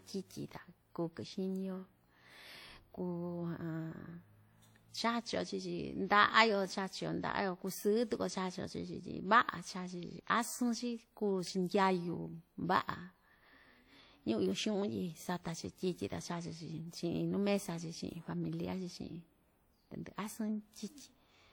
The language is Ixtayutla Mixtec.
tyityi ta kuu kɨ'ɨ xiñi‑yo kuu chachio chii‑chi nda'a‑yo chachio nda'a‑yo kusɨɨ tuku‑yo chachi‑yo chii‑chi tyi va'a chachi chii‑chi asɨn‑chi kuu‑chi ndyayu va'a ñɨvɨ iyo xu'un tyi sata‑chi tyityi ta chachi‑chi chi'in nuu mesa‑chi chi'in familia‑chi chi'in ta ndɨasɨn tyityi.